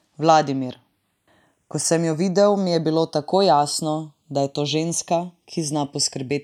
Vladimir: "Ko sem jo videl, mi je bilo takoj jasno, da je to ženska, ki zna poskrbeti